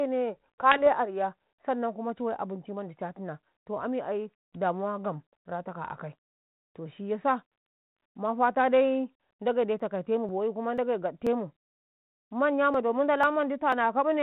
ene kale a riya sannam kuma ciwai waɗa mandi ca hina, to ami ai damuwa gam rataka a akai to ini zabkau mafatadai ndagaide taqaitemu boyi kumandagai gaɗtemu manya ma donmu ndakmande tanaka mune